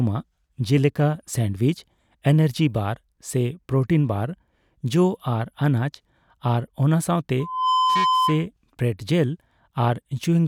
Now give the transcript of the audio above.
ᱡᱚᱢᱟᱜ ᱡᱮᱞᱮᱠᱟ sandwich, energy bar ᱥᱮ ᱯᱨᱳᱴᱤᱱ ᱵᱟᱨ, ᱡᱚ ᱟᱨ ᱟᱱᱟᱪ ᱟᱨ ᱚᱱᱟ ᱥᱟᱣᱛᱮ ᱪᱤᱯᱥ ᱥᱮ ᱯᱨᱮᱴᱡᱮᱞ ᱟᱨ ᱪᱩᱭᱤᱝᱜᱟᱢ